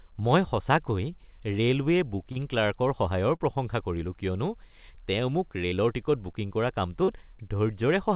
মই সঁচাকৈ railway booking ক্লাৰ্কৰ সহায়ৰ প্ৰশংসা কৰিলো কিয়নো তেওঁ মোক ৰে’লৰ টিকট বুকিং কৰা কামটোত ধৈৰ্য্যৰে